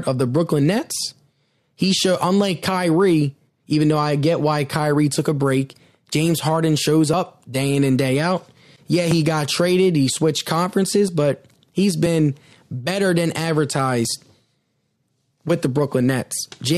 of the Brooklyn Nets. He show unlike Kyrie, even though I get why Kyrie took a break, James Harden shows up day in and day out. Yeah, he got traded, he switched conferences, but he's been better than advertised with the Brooklyn Nets.